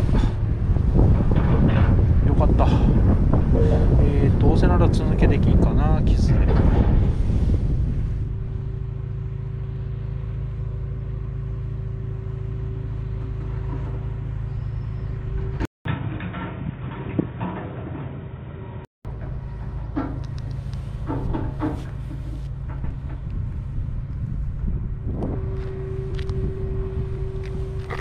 よかったえーとどうせなら続けできんかな傷で。